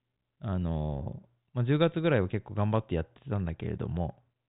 あの、まあ、10月ぐらいは結構頑張ってやってたんだけれども、